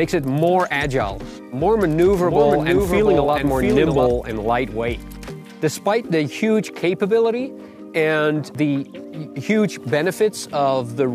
makes it more agile, more maneuverable and feeling a lot more nimble and lightweight. Despite the huge capability and the huge benefits of the